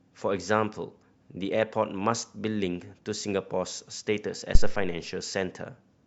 for example the airport must be linked to Singapore's status as a financial centre